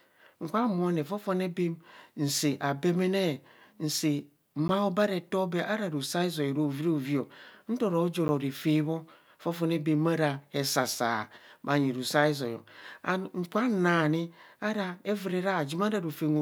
baam saa abemenei nsaa mma obee ara ete obee ara ruso zoi, nto joro refe bho, fofone baam bhara esasa bhanyi fosazoi and, kwa nani araa euurere ajum ara rofem